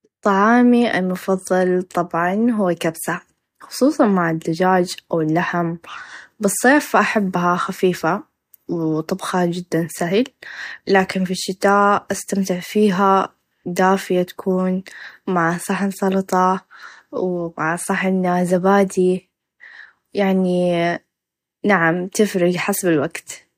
طعامي المفظل طبعا هو الكبسه خصوصا مع الدچاچ أو اللحم بالصيف أحبها خفيفه و طبخها چدا سهل لاكن في الشتاء أستمتع فيها دافيا تكون مع صحن سلطه و مع صحن زبادي يعني نعم تفرق حسب الوقت.